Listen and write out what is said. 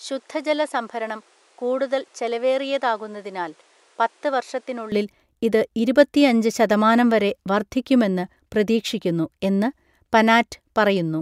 ശുദ്ധജല സംഭരണം കൂടുതൽ ചെലവേറിയതാകുന്നതിനാൽ പത്ത്‌ വർഷത്തിനുള്ളിൽ ഇത് ഇരുപത്തിയഞ്ച് ശതമാനം വരെ വർദ്ധിക്കുമെന്ന് പ്രതീക്ഷിക്കുന്നു, എന്ന് പനാറ്റ് പറയുന്നു.